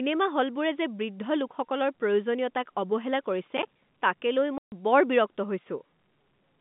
Cinema হলবোৰে যে বৃদ্ধ লোকসকলৰ প্ৰয়োজনীয়তাক অৱহেলা কৰিছে তাকে লৈ বৰ বিৰক্ত হৈছোঁ।